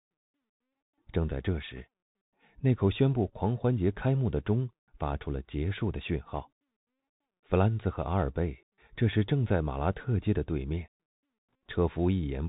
正在这时，那口宣布狂欢节开幕的钟发出了结束的讯号。弗兰兹和阿尔贝这时正在马拉特街的对面，车夫一言